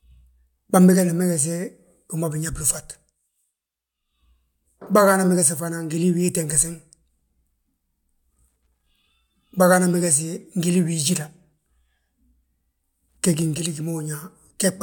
Bânmegesna megese wi ma binyaa blúŧa; Bâgaana meges fana ngili wii tengese. Bâgaana meges ngili wii jíla. Ge gi ngili gima húrin yaa, gee